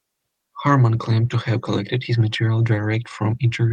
Harman claimed to have collected his material direct from interviews